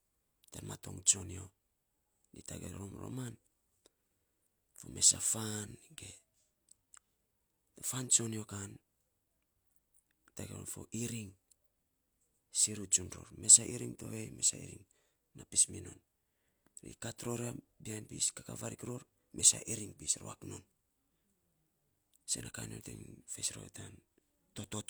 tan maton tsonyo. Nyi tagei rom roman, fo mesa fan ge fan tsonyo kan, tagei rom fo iring siiru tsun ror mesa iring tovei, mesa iring naa pis minon, ri kat ror ya, bihain pisn kakaa varik ror, mesa iring pis ruak non sena ka, nyo nating feis rou tiya tan toto